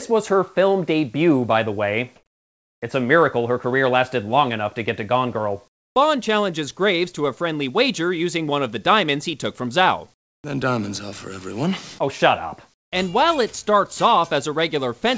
was her film debut, by the way. It's a miracle her career lasted long enough to get to Gone Girl. Bond challenges Graves to a friendly wager using one of the diamonds he took from Zhao. Then diamonds are for everyone. Oh, shut up. And while it starts off as a regular fencing